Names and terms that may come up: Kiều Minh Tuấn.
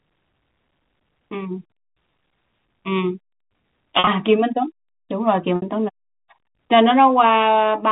Ừ. ừ. à Kiều Minh Tuấn đúng rồi Kiều Minh Tuấn nè. cho nó nó qua